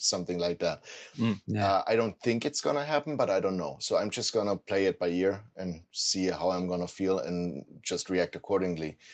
something like that. Mm, yeah. uh, I don't think it's going to happen, but I don't know. So I'm just going to play it by ear and see how I'm going to feel and just react accordingly.